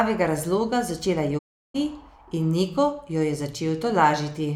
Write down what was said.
pravega razloga začela in Niko jo je začel tolažiti.